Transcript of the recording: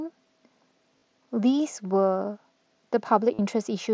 these were the public interest issues